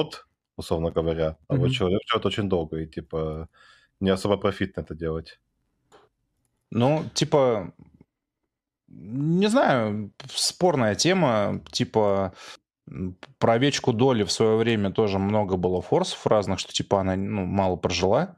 условно говоря. А mm-hmm. вот человек живет очень долго и, типа, не особо профитно это делать. Ну, типа, не знаю, спорная тема, типа, про овечку Доли в свое время тоже много было форсов разных, что, типа, она ну, мало прожила